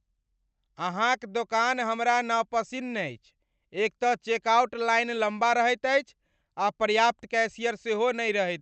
अहाँ क दोकान हमरा नपसिन्न अछि एक तँ चेकआउट लाइन लम्बा रहैत अछि आ पर्याप्त कैशियर सेहो नहि रहैत